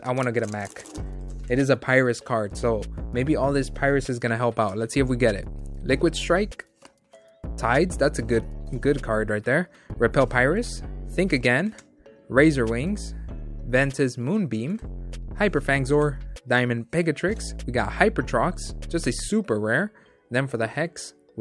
I want to get a Mac. It is a Pyrus card, so maybe all this Pyrus is going to help out. Let's see if we get it. Liquid Strike, Tides, that's a good good card right there. Repel Pyrus, Think Again, Razor Wings, Ventus Moonbeam, Hyperfangzor, Diamond Pegatrix, we got Hypertrox, just a super rare. Then for the Hex, we